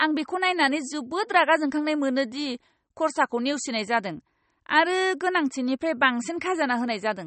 आं बेखौ नायनानै जोबोद रागा जोंखांनाय मोनो दि खरसाखौ नेवसिनाय जादों, आरो गोनांथिनिफ्राय बांसिन खाजोना होनाय जादों।